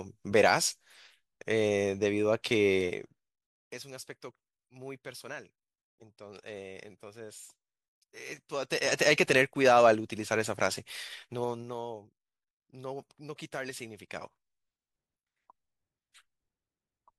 veraz eh, debido a que es un aspecto muy personal. Entonces, entonces eh, tú- te- te- hay que tener cuidado al utilizar esa frase, no, no, no, no quitarle significado.